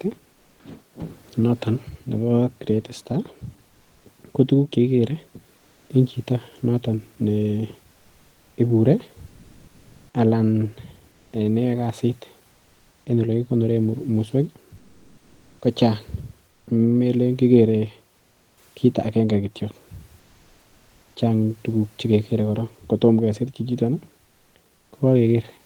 noto nebo Great Star, kotuguk chekigere en chito noto ne ibure anan ne yoe kasit en ole kikonoren muswek ko chang. Melen kigere kit agenge kityo. Chang tuguk che kegere koron kotom kesir chichiton ko keger